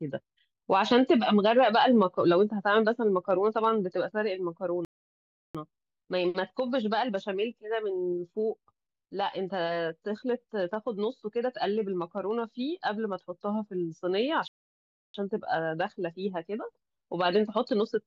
وكده وعشان تبقى مغرق بقى المك... لو انت هتعمل مثلا المكرونة طبعا بتبقى سارق المكرونة ما, ي- ما تكبش بقى البشاميل كده من فوق لا انت تخلط تاخد نصه كده تقلب المكرونة فيه قبل ما تحطها في الصينية عشان تبقى داخلة فيها كده وبعدين تحط النص